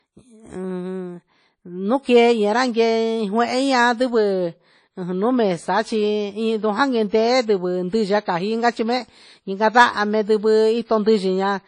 ha an nduekei anrakei kuein ña'a duku jan no xa'a chi'i edunkan ndiken ndú nguen nduyaka inka chime'e inka kadame tungui itonduyii ña'a